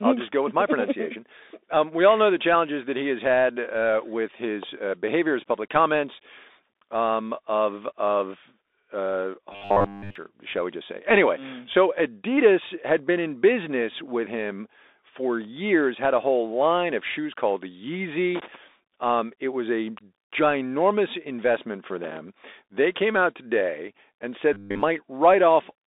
I'll just go with my pronunciation. Um, we all know the challenges that he has had uh, with his uh, behavior, his public comments um, of of uh, horrible nature, shall we just say? Anyway, mm. so Adidas had been in business with him for years. Had a whole line of shoes called Yeezy. Um, it was a ginormous investment for them. They came out today and said they might write off